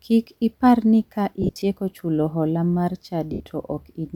Kik ipar ni ka itieko chulo hola mar chadi to ok